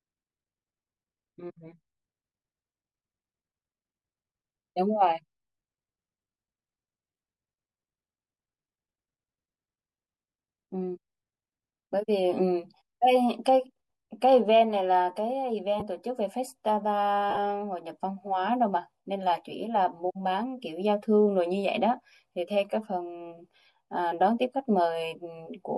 ừ, ừ. Đúng rồi. Ừ. bởi vì ừ, cái cái cái event này là cái event tổ chức về festival hội nhập văn hóa đâu mà nên là chỉ là buôn bán kiểu giao thương rồi như vậy đó thì theo cái phần à, đón tiếp khách mời ừ,